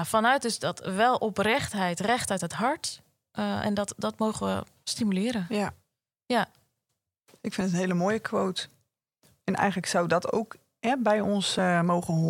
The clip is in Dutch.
vanuit is dus dat wel oprechtheid, recht uit het hart. Eh, en dat, dat mogen we stimuleren. Ja. ja. Ik vind het een hele mooie quote. En eigenlijk zou dat ook hè, bij ons eh, mogen